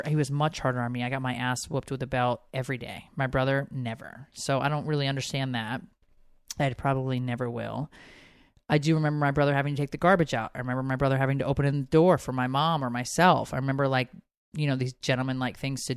He was much harder on me. I got my ass whooped with a belt every day. My brother never. So I don't really understand that. I probably never will. I do remember my brother having to take the garbage out. I remember my brother having to open the door for my mom or myself. I remember like you know these gentleman like things to